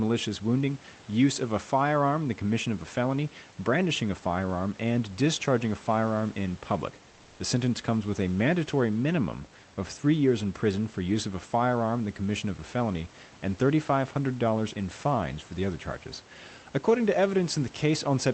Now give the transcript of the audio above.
malicious wounding, use of a firearm, the commission of a felony, brandishing a firearm, and discharging a firearm in public. The sentence comes with a mandatory minimum of three years in prison for use of a firearm, the commission of a felony, and $3,500 in fines for the other charges. According to evidence in the case, on